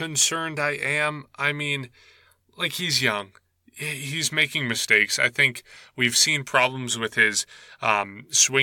concerned I am. I mean, like he's young. He's making mistakes. I think we've seen problems with his um, swing